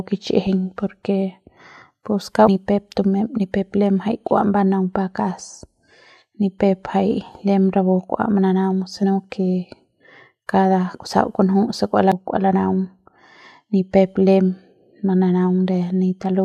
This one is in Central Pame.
kich'ijiñ porke pus kaung ni pep tumem ni pep lem njai kua banaung pakas ni pep jai lem rapu kua manaung se no ke kada kusau kunju se kua kua lanaung ni pep lem manaung re ni talung